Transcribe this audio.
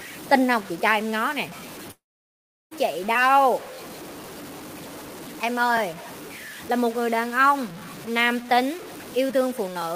tin không chị cho em ngó nè chị đâu em ơi là một người đàn ông nam tính yêu thương phụ nữ